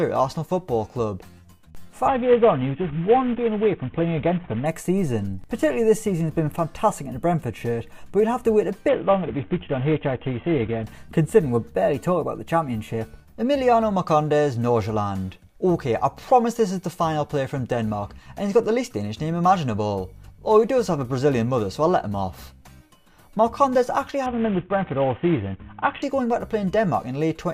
at Arsenal Football Club. Five years on, he was just one game away from playing against them next season. Particularly this season has been fantastic in the Brentford shirt, but we will have to wait a bit longer to be featured on HITC again, considering we're barely talking about the championship. Emiliano Marcondes Nordsjælland. Okay, I promise this is the final player from Denmark, and he's got the least Danish name imaginable. Oh, he does have a Brazilian mother, so I'll let him off. Marcondes actually hasn't been with Brentford all season, actually going back to play in Denmark in late